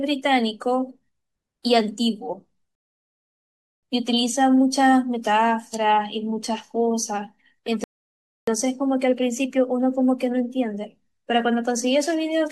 británico y antiguo y utiliza muchas metáforas y muchas cosas. Entonces, como que al principio uno como que no entiende, pero cuando consigues esos videos